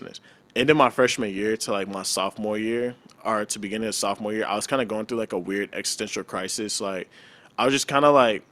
sentence. Ended my freshman year to like my sophomore year, or to beginning of sophomore year. I was kind of going through like a weird existential crisis. Like, I was just kind of like,